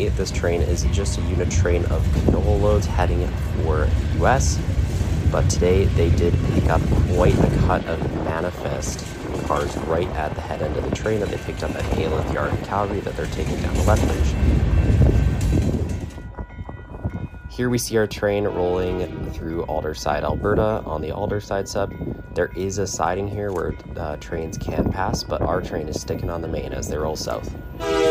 this train is just a unit train of canola loads heading for the US, but today they did pick up quite a cut of manifest cars right at the head end of the train that they picked up at Hayland Yard in Calgary that they're taking down to Lethbridge. Here we see our train rolling through Aldersyde, Alberta on the Aldersyde sub. There is a siding here where uh, trains can pass, but our train is sticking on the main as they roll south.